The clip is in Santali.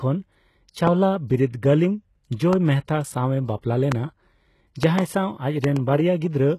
ᱠᱷᱚᱱ ᱪᱟᱣᱞᱟ ᱵᱤᱨᱤᱫᱜᱟᱹᱞᱤᱢ ᱡᱚᱭ ᱢᱮᱦᱮᱛᱟ ᱥᱟᱣ ᱮ ᱵᱟᱯᱞᱟ ᱞᱮᱱᱟ, ᱡᱟᱦᱟᱸᱭ ᱥᱟᱣ ᱟᱡᱨᱮᱱ ᱵᱟᱨᱭᱟ ᱜᱤᱫᱽᱨᱟᱹ